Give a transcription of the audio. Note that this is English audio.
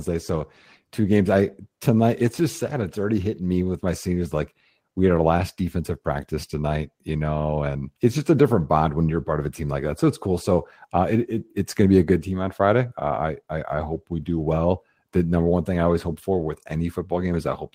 Wednesday. So two games. I tonight. It's just sad. It's already hitting me with my seniors. Like we had our last defensive practice tonight, you know, and it's just a different bond when you're part of a team like that. So it's cool. So uh, it, it it's going to be a good team on Friday. Uh, I, I I hope we do well. The number one thing I always hope for with any football game is I hope